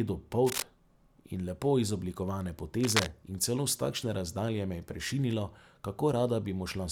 polt in lepo izoblikovane poteze in celo s takšne razdalje me je prešinilo, kako rada bi mu šla